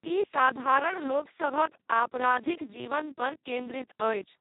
ई साधारण लोकसभक आपराधिक जीवन पर केन्द्रित अछि।